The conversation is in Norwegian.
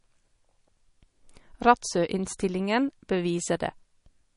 Rattsø-innstillingen beviser det.